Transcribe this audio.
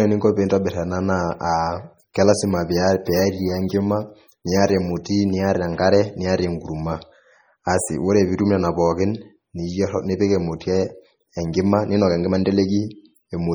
eninko piintobirr ena naa ke lazima petii enkima, niata emoti, niata enkare, niata enkurma. Asi ore piitum pookin, nipik emoti enkima, niinok enkima ninteleiki emoti,